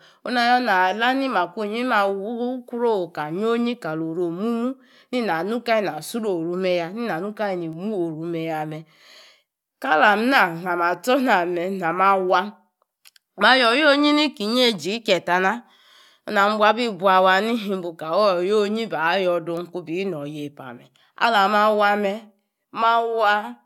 na ya ni makunyi, a wu kruor oka yonyi kalo ruo numu, neimi anu ka lei ni asro oru. imuoro ya me kalam na alama tsor na me na ma waa, Ma yor oyo' onyi ni kinyi eiji ki ye ta na. onuna mi ba bu buawa nini inka wor yonyi ba yor dung kung bii nor oyeipa me:Alama wa me. ma waa